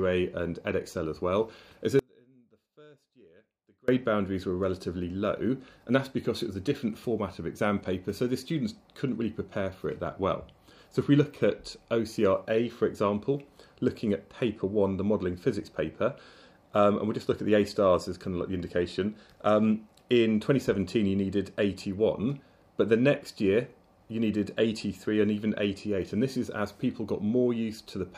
and Edexcel as well, is that grade boundaries were relatively low, and that's because it was a different format of exam paper, so the students couldn't really prepare for it that well. So if we look at OCR A, for example, looking at paper one, the modelling physics paper, um, and we just look at the A stars as kind of like the indication. Um, in 2017, you needed 81, but the next year, you needed 83 and even 88 and this is as people got more used to the